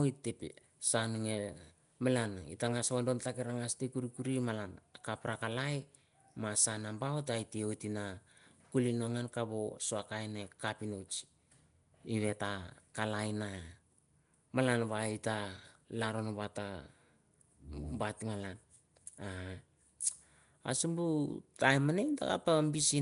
ite san wodon kiteu karan mi kurikuri malan akap no telikaritin akad te malan masa nabaut etewit na kulingo kavo ngaman kavo nain petnitch i wet na kalai akap malan but malan sim bu time mele bisi